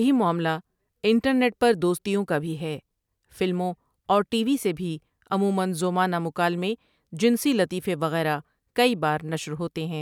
معاملہ انٹرنیٹ پر دوستیوں کا بھی ہے فلموں اور ٹی وی سے بھی عمومًا ذو معنی مکالمے، جنسی لطیفے، وغیرہ کئی بار نشر ہوتے ہیں